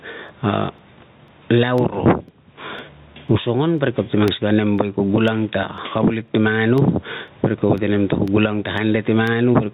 a lau ro. Osongon parik kate mang sikei a nem we ku gulang ta kavulik ti manganu, parik kapa ta nem ta ku gulang ta kande ti manganu, parik